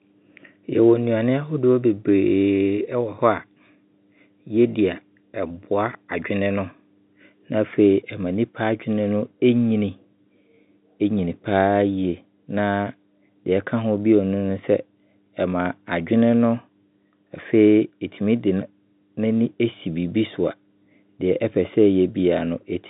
Yɛwɔ nnuane ahoroɔ ɛwɔ hɔ a, yɛdi a ɛboa adwene no na afei ɛma nipa adwene no yini, ɛyini paa yie. Na deɛ ɛka ho bio ne sɛ ɛma adwene no, afei ɛtumi de si biribi so a, deɛ ɛpɛ sɛ ɛyɛ biara no